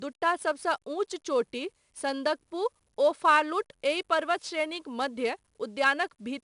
दूटा सबसँ ऊँच चोटी सन्दक्पु ओ फालुट एहि पर्वत श्रेणीक मध्य उद्यानक